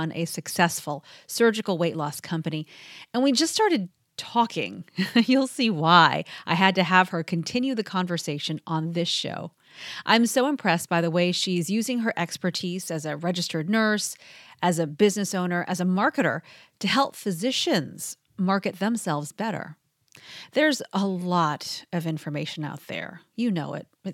a successful surgical weight loss company. And we just started talking. You'll see why I had to have her continue the conversation on this show. I'm so impressed by the way she's using her expertise as a registered nurse, as a business owner, as a marketer to help physicians market themselves better. There's a lot of information out there. You know it. It